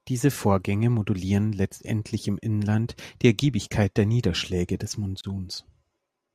Diese Vorgänge modulieren letztendlich im Inland die Ergiebigkeit der Niederschläge des Monsuns.